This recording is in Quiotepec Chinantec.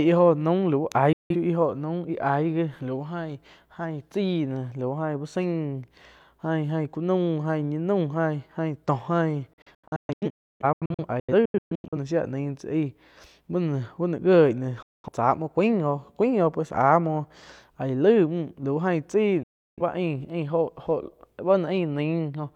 lau ih jó nuam lau aig shiu ih oh naum aig gi lau ain, ain chaí lau ain úh sain ain-ain ku naum, ain ñi naum, ain tó ain müh aíh laig müh bú no shia nain tsá aih bu no, bu no gioi jo-jo cha muo cuain oh pues áh muoh aíh laig müh aun ain chaíh ba ain, ba ain óho-óho báh noh ain nain oh